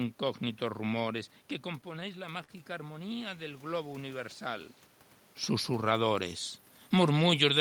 incógnitos rumores que componéis la mágica armonía del globo universal, susurradores, murmullos de la noche